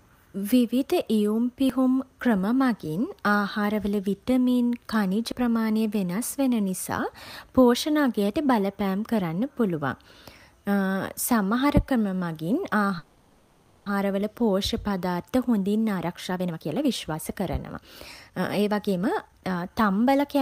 විවිධ ඉවුම් පිහුම් ක්‍රම මගින් ආහාරවල විටමින්, ඛනිජ ප්‍රමාණය වෙනස් වෙන නිසා පෝෂණ අගයට බලපෑම් කරන්න පුළුවන්. සමහර ක්‍රම මගින් ආහාරවල පෝෂ්‍ය පදාර්ථ හොඳින් ආරක්ෂා වෙනවා කියලා විශ්වාස කරනවා. ඒවගේම තම්බලා